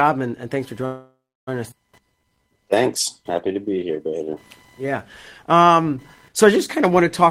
job and, and thanks for joining us Thanks. Happy to be here, Bader. Yeah. Um, so I just kind of want to talk